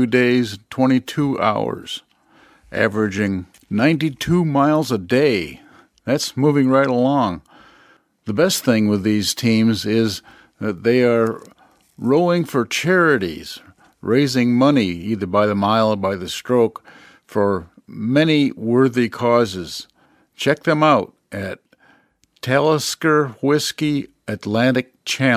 days, 22 hours, averaging 92 miles a day. That's moving right along. The best thing with these teams is that they are rowing for charities, raising money either by the mile or by the stroke for many worthy causes. Check them out at Talisker Whisky Atlantic